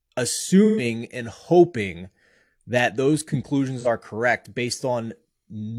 assuming and hoping that those conclusions are correct based on